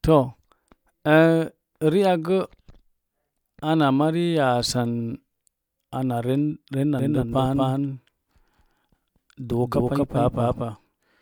To riakgə ina mari yassau ana rennan də paan dooka pi paapa